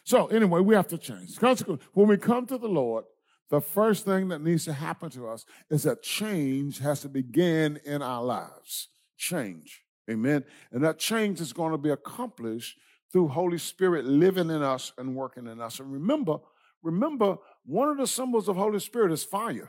So anyway, we have to change. Consequently, when we come to the Lord, the first thing that needs to happen to us is that change has to begin in our lives. Change. Amen. And that change is going to be accomplished through Holy Spirit living in us and working in us. And remember, remember, one of the symbols of Holy Spirit is fire.